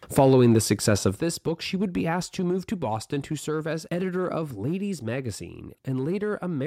Following the success of this book, she would be asked to move to Boston to serve as editor of Ladies Magazine and later